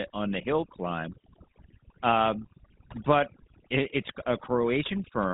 on the hill climb. Um, but it, it's a Croatian firm,